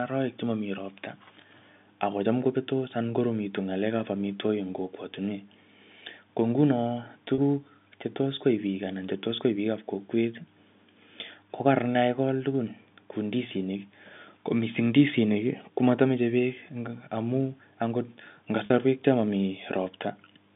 arawek che mamii ropta, akocham kobetos anan koromitu ng'alekap amitwogik eng kokwatunwek. Ko nguno, tuguk che tos kwai biik anan chetos kwai biik ap kokwet, ko kararan yekakigol tugun kou ndisinik. Ko missing ndisinik, komatameche beek amu angot eng kasarwek cho mamii ropta,